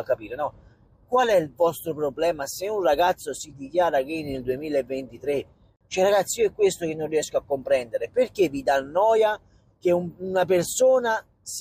a capire, no? qual è il vostro problema se un ragazzo si dichiara gay nel 2023? Cioè ragazzi io è questo che non riesco a comprendere, perché vi dà noia che un, una persona sia